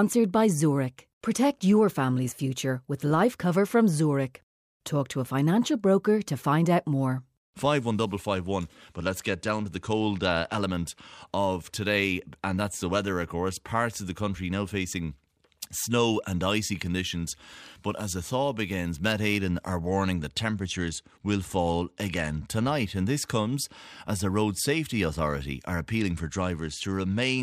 sponsored by Zurich. Protect your family's future with life cover from Zurich. Talk to a financial broker to find out more. 51551. But let's get down to the cold uh, element of today, and that's the weather, of course. Parts of the country now facing snow and icy conditions. But as the thaw begins, Met Éireann are warning that temperatures will fall again tonight. And this comes as the Road Safety Authority are appealing for drivers to remain